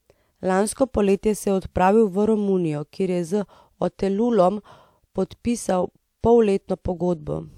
Lansko poletje se je odpravil v Romunijo, kjer je z Otelulom podpisal polletno pogodbo.